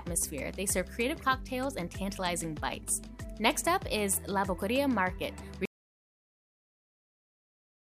atmosphere. They serve creative cocktails and tantalizing bites. Next up is La Boqueria Market, where delectable